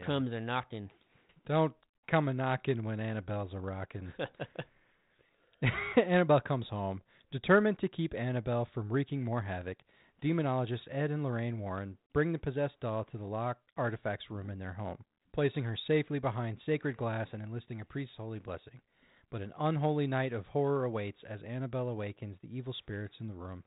comes a knocking. Don't come a knocking when Annabelle's a rocking. Annabelle comes home. Determined to keep Annabelle from wreaking more havoc, demonologists Ed and Lorraine Warren bring the possessed doll to the locked artifacts room in their home, placing her safely behind sacred glass and enlisting a priest's holy blessing. But an unholy night of horror awaits as Annabelle awakens the evil spirits in the room,